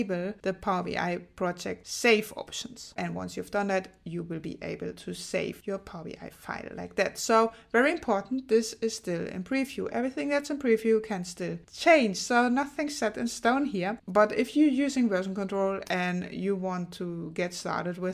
the Power BI project save options. And once you've done that, you will be able to save your Power BI file like that. So very important, this is still in preview. Everything that's in preview can still change. So nothing set in stone here. But if you're using version control and you want to get started with